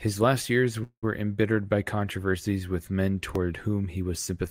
His last years were embittered by controversies with men toward whom he was